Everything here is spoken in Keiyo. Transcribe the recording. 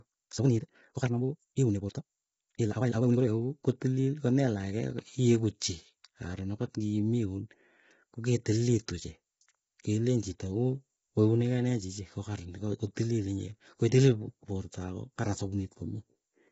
Sapunit ko karan amuu iunee porta ila akokaiun ingoroik kakuu kotilil. Konelachkei iegu chii. Karon akot ngimii kuni koketililitu ochei kelen chito uu koiunikei nee chichi, kokarani kotilil inyee, kotilil porta ako karan sapunit komie